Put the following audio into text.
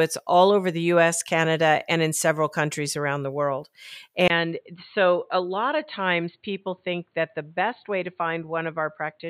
all over the US, Canada, and in several countries around the world. And so a lot of times people think that the best way to find one of our